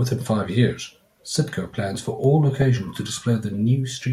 Within five years, Citgo plans for all locations to display the new street